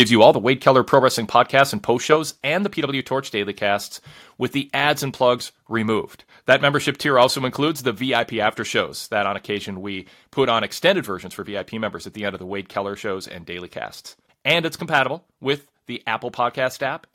gives you all the Wade Keller Pro Wrestling podcasts and post shows and the PW Torch daily casts with the ads and plugs removed. That membership tier also includes the VIP after shows that on occasion we put on extended versions for VIP members at the end of the Wade Keller shows and daily casts. And it's compatible with the Apple Podcast app